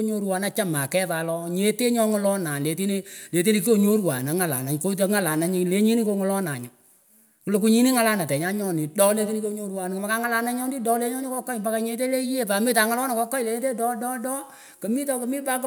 kyonyorwan achameh keyh pat looh nyeteh nyoh ngololan letinah letinah kyonyorwan angalalan kut angalalan nyuh lek nyini kongololan nyinlikuh nyinih ngalanatenyan nyonih doh letinah kyonyorwan maki kangala lan nyonih doh lenyonih kokay mpaka nyehtehleh yeh pat mitan ngololay kokai lenyeteh doh doh doh kumih to kumih pat